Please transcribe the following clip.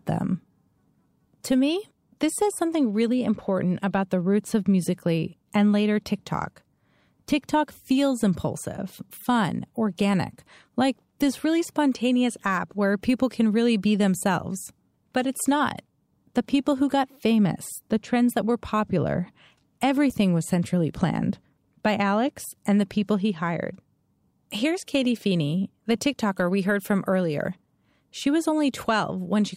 them. To me, this says something really important about the roots of Musically and later TikTok. TikTok feels impulsive, fun, organic, like this really spontaneous app where people can really be themselves. But it's not. The people who got famous, the trends that were popular, everything was centrally planned by Alex and the people he hired. Here's Katie Feeney, the TikToker we heard from earlier. She was only 12 when she